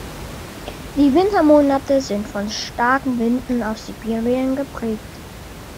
Die Wintermonate sind von starken Winden aus Sibirien geprägt.